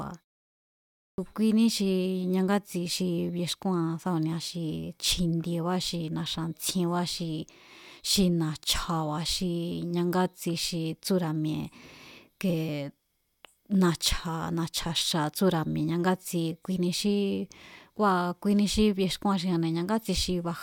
kua̱ tu̱kuiní xi xi ñangatsi xi bíexkúan sá ku̱nia xi chjindiebá xi na̱xa̱ntsjíénbá xi xi na̱chja̱ba̱ xi ñangátsi xi tsúra̱ mi̱e̱ kee na̱chja̱ xa̱ tsúra̱ mi̱e̱ ñangatsikuini xí kua̱ kuini xí biexkúan xi anne̱ ñangátsi xi bajá